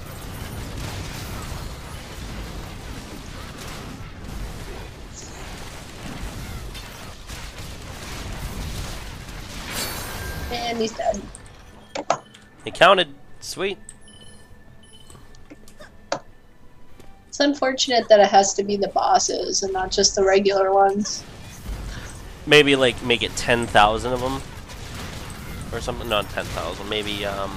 And he's dead. It counted. Sweet. It's unfortunate that it has to be the bosses and not just the regular ones. Maybe like make it 10,000 of them. Or something. Not 10,000. Maybe, um,